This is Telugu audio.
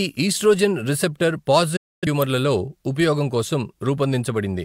ఈస్ట్రోజెన్ రిసెప్టర్ పాజిటివ్ ట్యూమర్లలో ఉపయోగం కోసం రూపొందించబడింది.